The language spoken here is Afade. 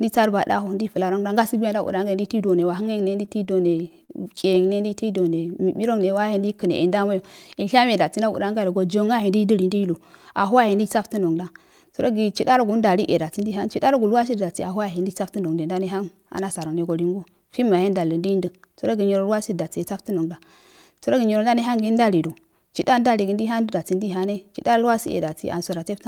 ndei saduguɗa aho ndei flarangdan gasugui yahe ndau dədanga ndito duwone wahəngengne tchiyengn nditu duwone tchiyegne nduitoi duwone mɓirongne walagahe ndei kəne yendameyo yenshameyo e ndau dədanga golgiyonga yahe ndu dililu a howu he ndeisaftənongdang sərogi chidarongu ndali e dasi ndai haəm chidarogul wasi aho wahe ndeisaftənrong ne ndome anasaron gngo lungu filmwa he ndallidu ndaində sərogi nuyrolwasi dasi ndeisaftən rondan sərogi nyirənondane han ndalidu dasi ndaihane chidalwasi e dasi ansoda seftən